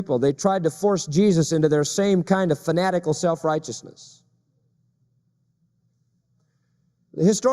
people. They tried to force Jesus into their same kind of fanatical self righteousness. The historians